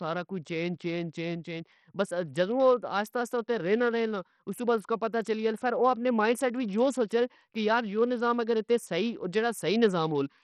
سارا کج چینج چینج چینج بس جدو او آستہ آستہ اتھہ رہنا نا استو بعد اسکو پتا چلی جئے نا فر او اپنے مائنڈ سیٹ وچ یو سوچہ نا یار اگر یو نظام اتھے سہی جیڑا سہی نظام ہول,